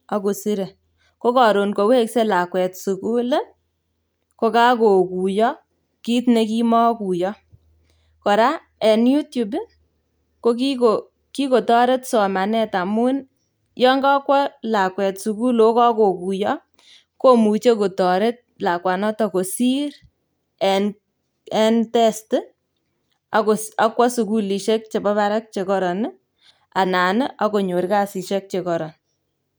ak kosire ko karoon ngoweske lakweet sugul iih ko kagoguyo kiit negimokuyo, koraa en you-tube iih ko kigotoret somanet amuun iih yoon kokwo lakweet sugul ooh kagoguyo komuche kotoret lakwaanoton kosiir en testi ak kwoo sugulishek chebo baraak chegoroon iih anan iih ak konyoor kasisiek chegoron.